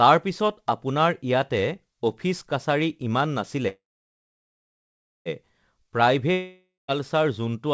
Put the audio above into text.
তাৰপিছত আপোনাৰ ইয়াতে অফিচ-কাছাৰী ইমান নাছিলে, প্ৰাইভেট কালচাৰ যোনটো